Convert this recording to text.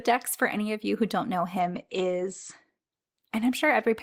Dex, for any of you who don't know him, is, and I'm sure every